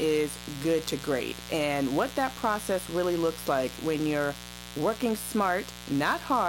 is good to great, and what that process really looks like when you're working smart, not hard,